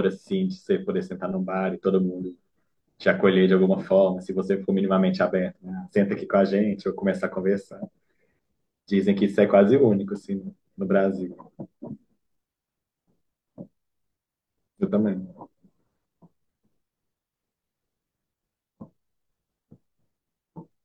assim, de você poder sentar num bar e todo mundo te acolher de alguma forma, se você for minimamente aberto, né? Senta aqui com a gente ou começa a conversar. Dizem que isso é quase único, assim, no no Brasil. Eu também.